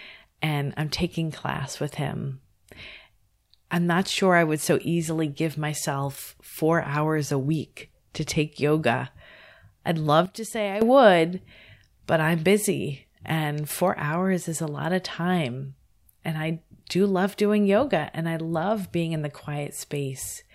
And I'm taking class with him. I'm not sure I would so easily give myself four hours a week to take yoga. I'd love to say I would, but I'm busy, and four hours is a lot of time. And I do love doing yoga and I love being in the quiet space